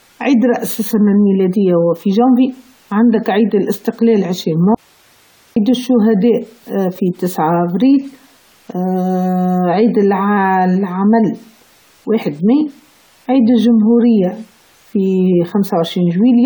عيد الأساس الميلاديه في چونڤي عند عيد الإستقلال عشرين مارس عيد الشهداء في تسعه أبريل ااااا عيد العمل واحد ماي عيد الچمهوريه في خمسه و عشرين چويليا